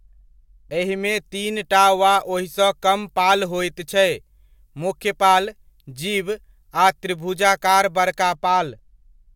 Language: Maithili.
एहिमे तीनटा वा ओहिसँ कम पाल होइत छै, मुख्य पाल, जिब आ त्रिभुजाकार बड़का पाल।